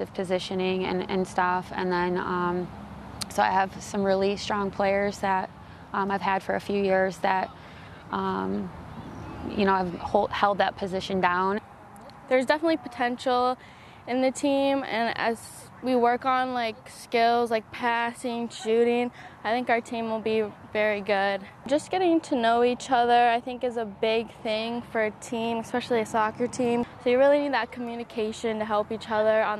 positioning and, and stuff, and then um, so I have some really strong players that um, I've had for a few years that, um, you know, I've hold, held that position down. There's definitely potential in the team and as we work on like skills like passing, shooting, I think our team will be very good. Just getting to know each other I think is a big thing for a team, especially a soccer team. So you really need that communication to help each other on